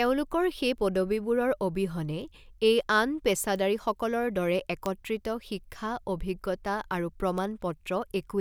তেওঁলোকৰ সেই পদবীবোৰৰ অবিহনে, এই আন পেছাদাৰীসকলৰ দৰে একত্ৰিত শিক্ষা, অভিজ্ঞতা আৰু প্ৰমাণপত্ৰ একোৱেই